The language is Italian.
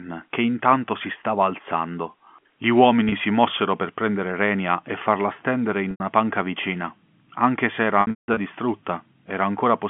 che intanto si stava alzando. Gli uomini si mossero per prendere Renia e farla stendere in una panca vicina. Anche se era mezza distrutta, era ancora